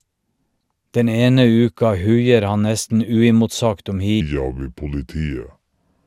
Den ene uka huier han nesten uimotsagt om hijab i politiet.